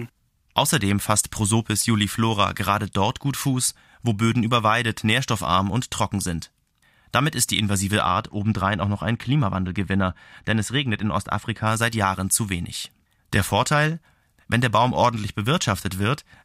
Außerdem fasst Prosopis juliflora gerade dort gut Fuß, wo Böden überweidet, nährstoffarm und trocken sind. Damit ist die invasive Art obendrein auch noch ein Klimawandelgewinner, denn es regnet in Ostafrika seit Jahren zu wenig. Der Vorteil? Wenn der Baum ordentlich bewirtschaftet wird,